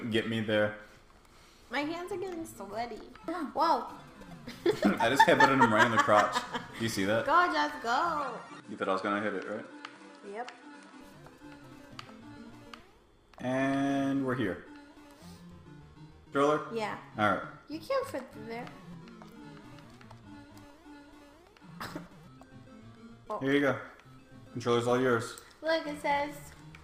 get me there. My hands are getting sweaty. Whoa. I just hit him right in the crotch. Do you see that? Go, just go. You thought I was gonna hit it, right? Yep. And we're here. controller? Yeah. All right. You can't fit there. oh. Here you go. Controller's all yours. Look, it says